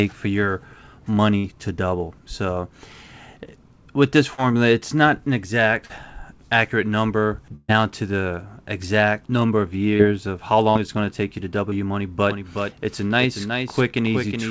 for your money to double. So with this formula it's not an exact accurate number down to the exact number of years of how long it's going to take you to double your money, but it's a nice, quick, and easy tool